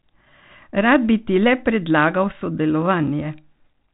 Rad bi ti le predlagal sodelovanje.